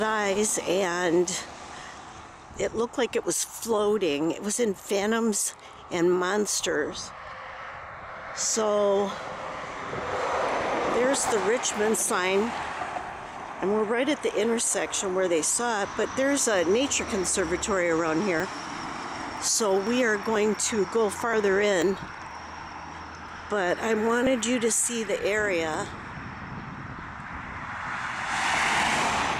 eyes and it looked like it was floating. It was in phantoms and Monsters. So there's the Richmond sign and we're right at the intersection where they saw it, but there's a nature conservatory around here. So we are going to go farther in. But I wanted you to see the area.